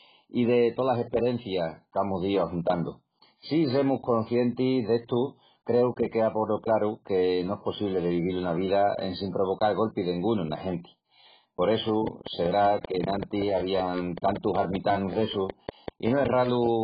i de tolas esperencias qu'amus díu ajuntandu. Si semus coscientis d'estu, creu que quea polo craru que no es possibli de vivil una vida en sin provocal golpi dengunu ena genti. Por essu sedrá qu'enantis avían tantus armitanus d'essus i no es ralu